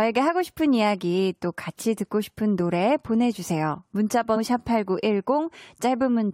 저에게 하고 싶은 이야기 또 같이 듣고 싶은 노래 보내주세요. 문자번호 샵8910, 짧은 문자